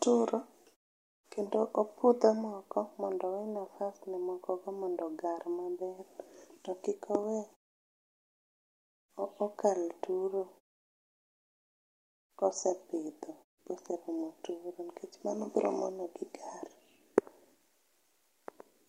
oturo kendo opudho moko mondo ewe nafas ne moko go mondo ogar maber to kik owe okal turo kosepidho mose nikech mano biro mono gigar